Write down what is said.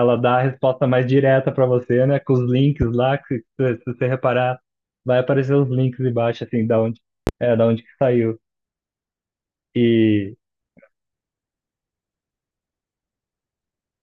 ela dá a resposta mais direta para você, né? Com os links lá, que se, se você reparar, vai aparecer os links embaixo, assim, da onde, é, da onde que saiu. E,